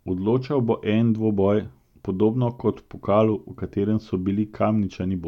Odločal bo en dvoboj, podobno kot v pokalu, v katerem so bili Kamničani